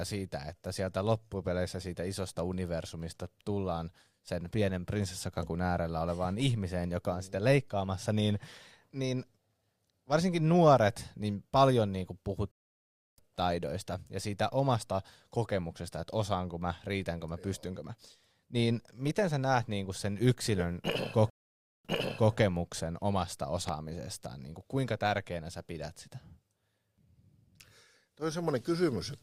siitä, että sieltä loppupeleissä siitä isosta universumista tullaan sen pienen prinsessakakun äärellä olevaan ihmiseen, joka on sitä leikkaamassa, niin, niin varsinkin nuoret, niin paljon niin kuin puhutaan taidoista ja siitä omasta kokemuksesta, että osaanko mä, riitänkö mä, pystynkö mä. Niin miten sä näet niin kuin sen yksilön kokemuksen omasta osaamisestaan? Niin kuin kuinka tärkeänä sä pidät sitä? Tuo on semmoinen kysymys,